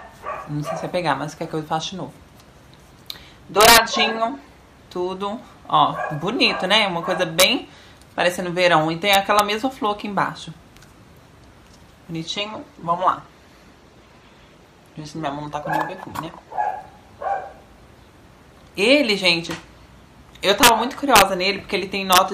Não sei se vai pegar, mas quer que eu faça de novo. Douradinho tudo. Ó, bonito, né? Uma coisa bem parecendo verão. E tem aquela mesma flor aqui embaixo. Bonitinho. Vamos lá. ver se minha mão não tá com nenhum becume, né? Ele, gente, eu tava muito curiosa nele porque ele tem nota